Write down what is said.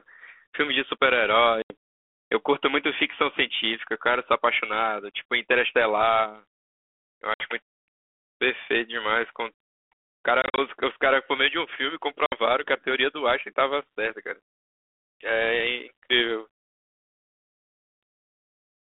filme de super-herói. Eu curto muito ficção científica, cara, sou apaixonado. Tipo, Interestelar. Eu acho muito perfeito demais. Com... Cara, os, os caras, por meio de um filme, comprovaram que a teoria do Einstein tava certa, cara. É incrível.